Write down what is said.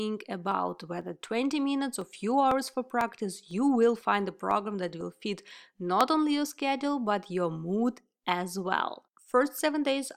think about, whether 20 minutes or few hours for practice, you will find a program that will fit not only your schedule but your mood as well. First seven days